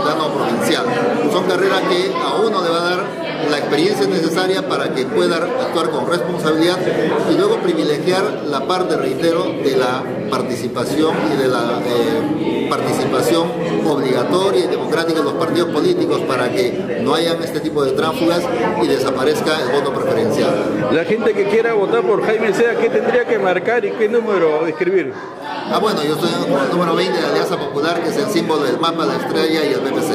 o provincial. Son carreras que a uno le va a dar la experiencia necesaria para que pueda actuar con responsabilidad y luego privilegiar la parte, reitero, de la participación y de la participación obligatoria y democrática de los partidos políticos para que no hayan este tipo de tráfugas y desaparezca el voto preferencial. La gente que quiera votar por Jaime Sea, ¿qué tendría que marcar y qué número escribir? Ah, bueno, yo soy el número 20 de la Alianza Popular, que es el símbolo del mapa, la estrella y el